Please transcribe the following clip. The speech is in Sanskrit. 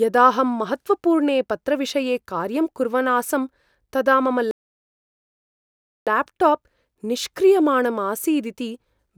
यदाहं महत्त्वपूर्णे पत्रविषये कार्यं कुर्वन् आसं, तदा मम ल्याप्टाप् निष्क्रियमाणं आसीदिति